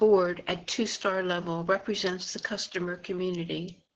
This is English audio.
board at two-star level represents the customer community.